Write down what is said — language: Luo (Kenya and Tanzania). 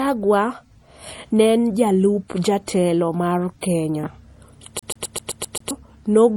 Gachagua ne en jalup jatelo mar Kenya ne